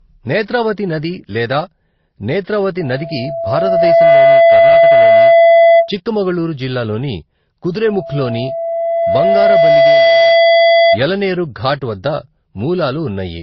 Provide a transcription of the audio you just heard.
నేత్రావతి నది లేదా నేత్రావతి నదికి భారతదేశంలోని కర్ణాటకలోని చిక్కమగళూరు జిల్లాలోని కుద్రేముఖ్లోని బంగారబలిగె లోయ, యలనేరు ఘాట్ వద్ద మూలాలు ఉన్నాయి.